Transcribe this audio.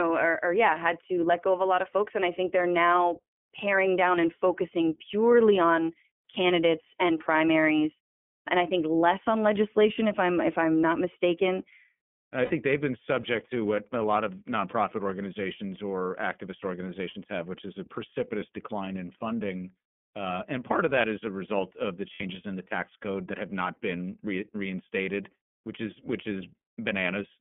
know, or, or yeah, had to let go of a lot of folks, and I think they're now paring down and focusing purely on candidates and primaries, and I think less on legislation, if I'm if I'm not mistaken. And I think they've been subject to what a lot of nonprofit organizations or activist organizations have, which is a precipitous decline in funding uh, and part of that is a result of the changes in the tax code that have not been re- reinstated, which is which is bananas